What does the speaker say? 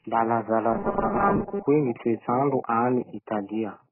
Mba lazalazao agnamiko hoe gny toetsandro agny Italia?